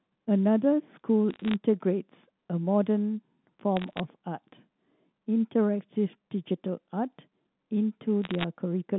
another school integrates a modern form of art interactive digital art into their curriculum